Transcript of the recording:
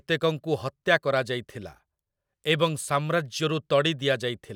କେତେକଙ୍କୁ ହତ୍ୟା କରାଯାଇଥିଲା, ଏବଂ ସାମ୍ରାଜ୍ୟରୁ ତଡ଼ି ଦିଆଯାଇଥିଲା